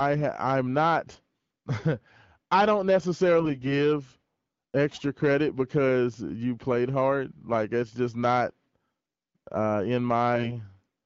I ha- I'm not. I don't necessarily give extra credit because you played hard. Like it's just not uh, in my